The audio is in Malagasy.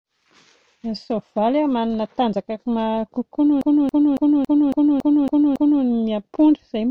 Ny soavaly a manana tanjaka kokoa noho ny apondra, izay no